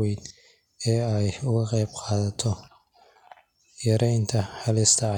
weyn ee ay uga qayb qaataan yareynta halista